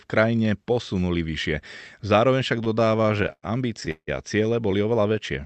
v krajine posunuli vyššie. Zároveň však dodáva, že ambícia a ciele boli oveľa väčšie.